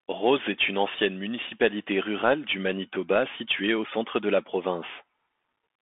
Rose est une ancienne municipalité rurale du Manitoba située au centre de la province.